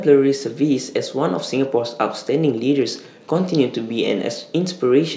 service as one of Singapore's outstanding leaders continues to be an as inspiration